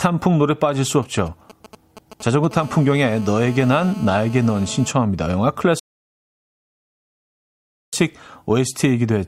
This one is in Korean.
자탄풍 노래 빠질 수 없죠. 자전거 탄 풍경에 너에게 난 나에게 넌 신청합니다. 영화 클래식 OST이기도